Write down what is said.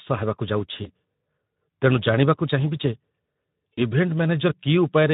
ବର୍ଷା ହେବାକୁ ଯାଉଛି, ତେଣୁ ଜାଣିବାକୁ ଚାହିଁବି ଯେ ଇଭେଣ୍ଟ ମ୍ୟାନେଜର କି ଉପାୟରେ